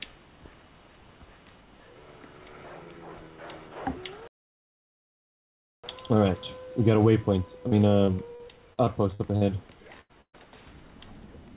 we got a waypoint. I mean, uh, outpost up ahead.